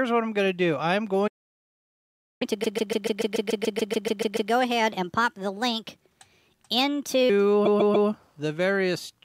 what I'm going to do. I'm going to go ahead and pop the link into the various